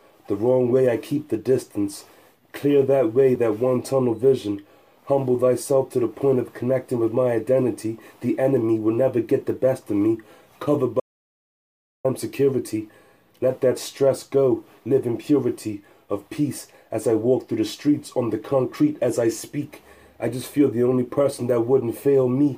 The wrong way I keep the distance. Clear that way, that one tunnel vision. Humble thyself to the point of connecting with my identity. The enemy will never get the best of me. Covered by security. Let that stress go. Live in purity of peace as I walk through the streets on the concrete as I speak. I just feel the only person that wouldn't fail me